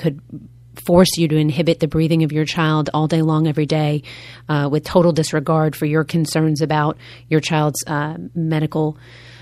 could force you to inhibit the breathing of your child all day long, every day, uh, with total disregard for your concerns about your child's uh, medical